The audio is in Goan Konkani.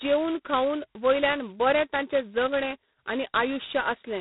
जेवून खावून वयल्यान बरें तांचें जगणें आनी आयुश्य आसलें.